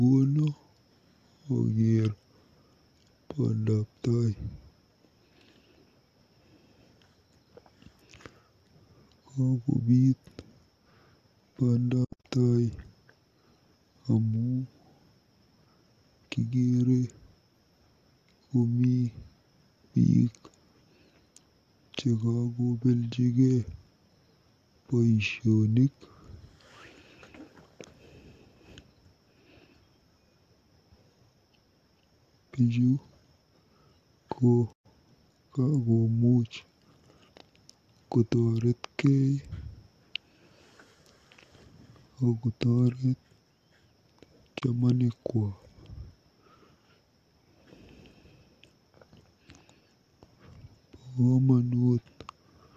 kokono akeer bandabtai. KOkobiit bandabtai amu kikeere komi biik chekakobeljigei boisionik. Bichu ko kakomuuch kotoretkei akotoret chamanikwa. Bo komonut